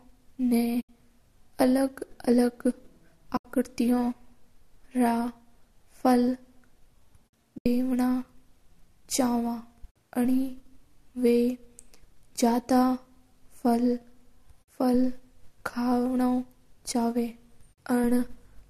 ना अलग अलग आकृतिया रा फल दाव ना चावा हा। कनी बा जायदा फल कव ना चेवा जन बें